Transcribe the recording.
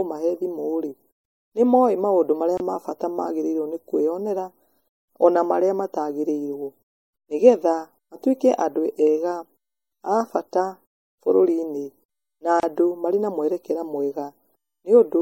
ekũmahe thimũ rĩ, nĩ moĩ maũndũ marĩa ma bata magĩrĩirwo nĩ kwĩonera ona marĩa matagĩrĩirwo. Nĩgetha matuĩke andũ ega a bata bũrũri-inĩ, na andũ marĩ na mwerekera mwega, nĩũndũ